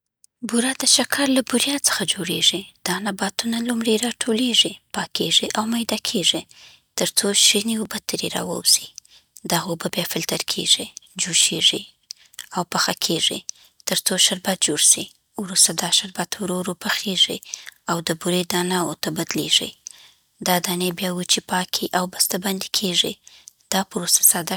بوره د شکر له بوريا څخه جوړیږي. دا نباتونه لومړی راټولیږي، پاکیږي او میده کیږي تر څو شیرین اوبه ترې راووځي. دغه اوبه بیا فلتر کېږي، جوشېږي او پخه کېږي تر څو شربت جوړ سي. وروسته دا شربت ورو ورو یخېږي او د بورې دانه‌و ته بدلېږي. دا دانې بیا وچې، پاکې او بسته‌بندې کېږي. دا پروسه ساده